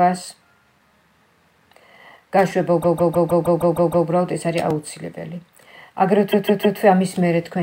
გაშვება უბრალოდ ეს არის აუცილებელი. აგრეთვე ამის მერე თქვენ